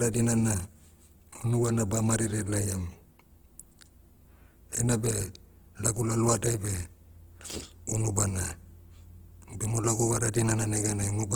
dinana, unubana ba marere laiam. Enabe, lagu lalohadai beh, unubana. Bema lagu vara dinana neganai unubana,